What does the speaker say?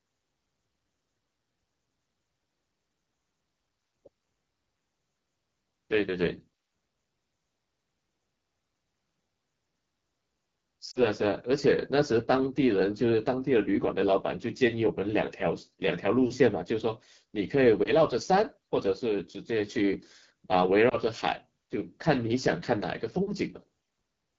对对对，是啊是啊，而且那时当地人就是当地的旅馆的老板就建议我们两条两条路线嘛，就是说你可以围绕着山，或者是直接去啊、围绕着海，就看你想看哪一个风景。